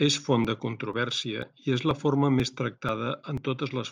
És font de controvèrsia i és la forma més tractada en totes les